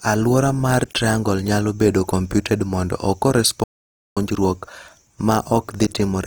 Aluora mar triangle nyalo bedo computed mondo o correspond puonjruok ma okdhii timore